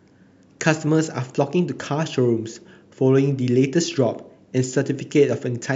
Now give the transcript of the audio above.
customers are flocking to car showrooms following the latest drop in certificate of